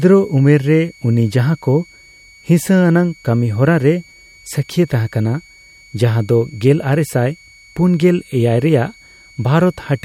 ᱩᱢᱮᱨ ᱨᱮ ᱩᱱᱤ ᱡᱟᱦᱟᱸ ᱠᱚ ᱦᱤᱸᱥᱟᱹ ᱟᱱᱟᱜ ᱠᱟᱹᱢᱤ ᱦᱚᱨᱟ ᱨᱮ ᱥᱟᱹᱠᱷᱤᱭ ᱛᱟᱦᱮᱸᱠᱟᱱᱟ, ᱡᱟᱦᱟᱸ ᱫᱚ ᱜᱮᱞᱟᱨᱮᱥᱟᱭ ᱯᱩᱱᱜᱮᱞ ᱮᱭᱟᱭ ᱨᱮᱭᱟᱜ ᱵᱷᱟᱨᱚᱛ